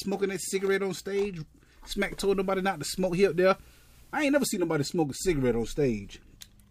smoking that cigarette on stage. Smack told nobody not to smoke. He up there. I ain't never seen nobody smoke a cigarette on stage.